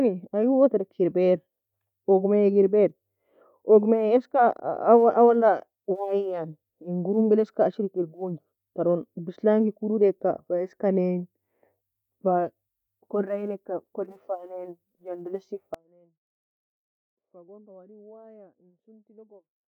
eyie owo terk erbaire, ogmiey ga erbaire. Ogme eska awo awola way yan en gurmbi l a eska ashri ker gonji taron bislangi kodod eka fa eska. Fa kori enika kori fanean jandalesie fa nean. Fa gon twli waya fa en sunti logo